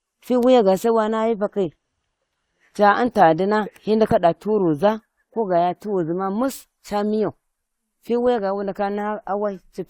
gwiga ga sai wan aha hi fakhi, ca un ya'adina hi ndaka da turuza koga ya tughuzi ma mu co miyau ti wuya ga dawa naha auwa ci